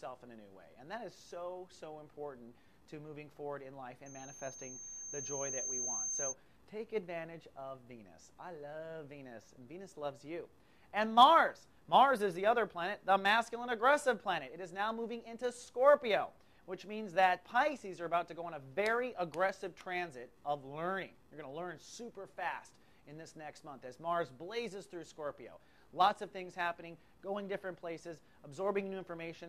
yourself in a new way. And that is so, so important to moving forward in life and manifesting the joy that we want. So take advantage of Venus. I love Venus, and Venus loves you. And Mars. Mars is the other planet, the masculine aggressive planet. It is now moving into Scorpio, which means that Pisces are about to go on a very aggressive transit of learning. You're going to learn super fast in this next month as Mars blazes through Scorpio. Lots of things happening, going different places, absorbing new information,